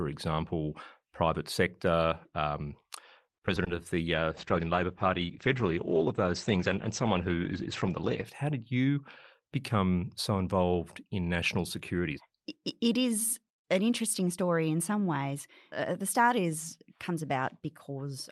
example, private sector, um, president of the uh, Australian Labor Party federally, all of those things, and, and someone who is, is from the left, how did you become so involved in national security? It is an interesting story in some ways. Uh, the start is comes about because